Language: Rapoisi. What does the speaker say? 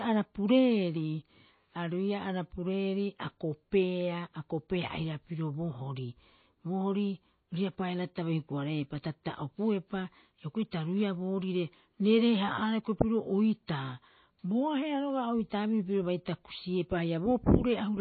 arapureeri, a ruiia arapureeri a kopeea- a kopeea airaba pirio bo hori, ori'iira paelat ta bai huku- hareepa ta opuepa hioko'i ta ruiia boorire reeree- haa'aahara hioko'i pirio oitaa. Bo ahe'a roga'a oitaa biru piro bai takusiiepa haia bo pure